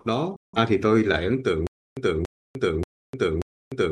đó ra thì tôi lại ấn tượng